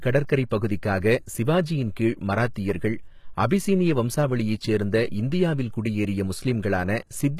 கடற்கரைப் பகுதிக்காக சிவாஜியின் கீழ் மராத்தியர்கள் அபிசினிய வம்சாவளியைச் சேர்ந்த இந்தியாவில் குடியேறிய முஸ்லிம்ளான